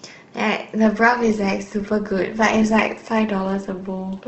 at the broth is like super good but it's like five dollars a bowl